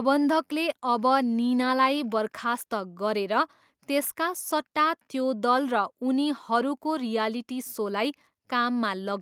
प्रबन्धकले अब निनालाई बर्खास्त गरेर त्यसका सट्टा त्यो दल र उनीहरूको रियालिटी सोलाई काममा